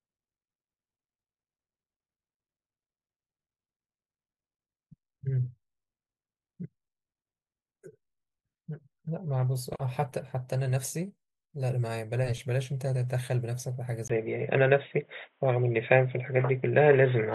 مم. لا ما بص آه، حتى حتى انا نفسي لا ما بلاش بلاش انت تتدخل بنفسك في حاجه زي دي يعني انا نفسي رغم اني فاهم في الحاجات دي كلها لازم